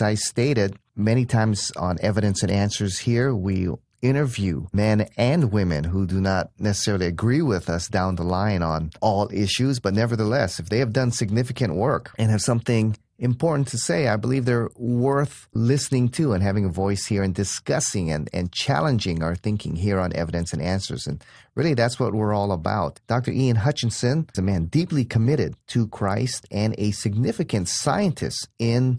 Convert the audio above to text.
I stated many times on Evidence and Answers here, we interview men and women who do not necessarily agree with us down the line on all issues, but nevertheless, if they have done significant work and have something important to say. I believe they're worth listening to and having a voice here and discussing and, and challenging our thinking here on evidence and answers. And really, that's what we're all about. Dr. Ian Hutchinson is a man deeply committed to Christ and a significant scientist in